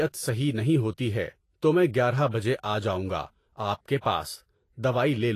صحیح نہیں ہوتی ہے تو میں گیارہ بجے آ جاؤں گا آپ کے پاس، دواٮٔی لے